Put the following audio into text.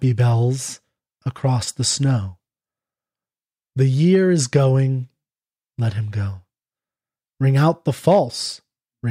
bells, across the snow. The year is going, let him go. Ring out the false,